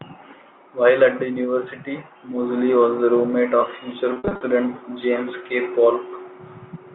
While at the university, Moseley was the roommate of future president James K. Polk.